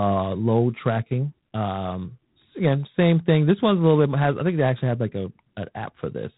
uh, load tracking. Um, again, same thing. This one's a little bit has. I think they actually had like a an app for this,